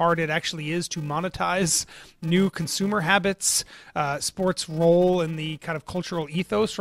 hard it actually is to monetize new consumer habits uh, sports role in the kind of cultural ethos